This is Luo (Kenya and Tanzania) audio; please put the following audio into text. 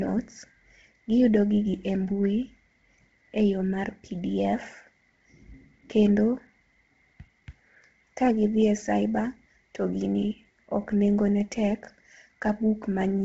notes 5cs6. Giyudo gigi e mbui eyo mar pdf, kendo ka gidhi e cybre to ok nengone tek ka buk manyien.